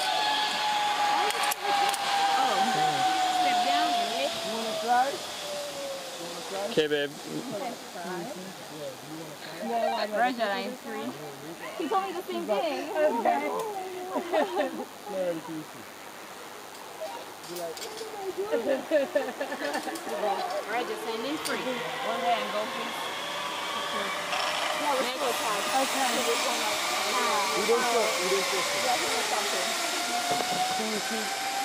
Okay, babe. Roger, I'm free. He told me the same thing. Okay. be like, All right, just send these free. One day and go, please. Okay. No, we're still tied. Okay. We